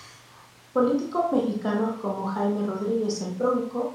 Políticos mexicanos como Jaime Rodríguez "El Bronco",